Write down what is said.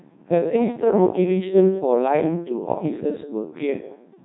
her sinister motivation for lying to officers were clear